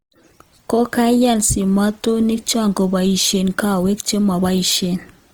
KaKayan simatonik chon kopaishen kawek chemapaishen